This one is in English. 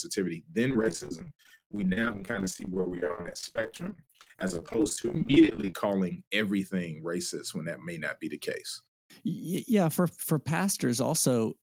insensitivity, then racism. We now can kind of see where we are on that spectrum, as opposed to immediately calling everything racist when that may not be the case. Yeah, for for pastors also